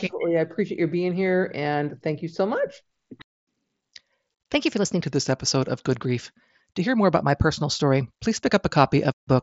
Absolutely, it. I appreciate your being here, and thank you so much. Thank you for listening to this episode of Good Grief. To hear more about my personal story, please pick up a copy of the book